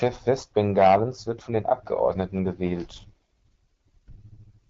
Westbengalens, wird von den Abgeordneten gewählt.